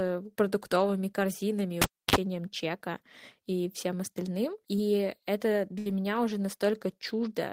э, продуктовыми корзинами, увеличением чека и всем остальным. И это для меня уже настолько чуждо